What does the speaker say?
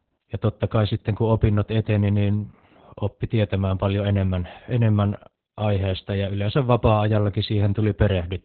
ja totta kai sitten kun opinnot eteni, niin oppi tietämään paljon enemmän, enemmän aiheesta ja yleensä vapaa-ajallakin siihen tuli perehdyttyä.